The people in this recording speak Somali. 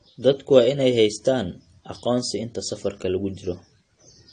Dadku waa inay haystaan ??aqoonsi inta safarka lagu jiro.